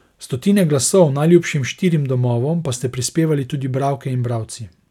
Stotine glasov najljubšim štirim domovom pa ste prispevali tudi bralke in bralci.